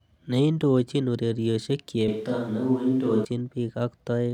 Neindochin urerisiek Cheptoo nekoindochin bik ak toek